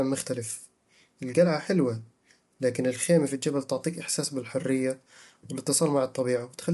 مختلف القلعة حلوة، لكن الخيمة في الجبل تعطيك إحساس بالحرية والاتصال مع الطبيعة، وتخليك